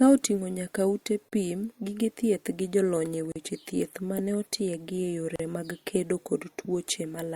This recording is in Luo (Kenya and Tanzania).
ka oting'o nyaka ute pim, gige thieth gi jolony e weche thieth mane otiegi e yore mag kedo kod tuoche